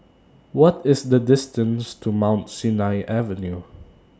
What IS The distance to Mount Sinai Avenue